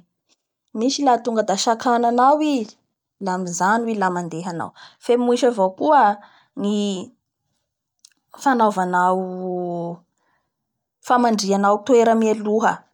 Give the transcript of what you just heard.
misy laha tonga da sakananao izy la miajno i aha mandeha hanao Misy avao koa ny fanaovanao ny famandrihanao toera mialoha